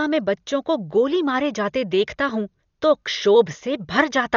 में बच्चों को गोली मारे जाते देखता हूं तो क्षोभ से भर जाता